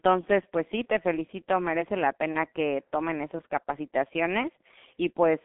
Entonces, pues sí, te felicito, merece la pena que tomen esas capacitaciones y pues